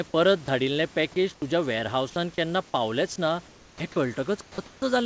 परत धाडिल्लें पॅकेज तुज्या वेअरहावसांत केन्ना पावंलेंचना हें कळटकच कच्च जालें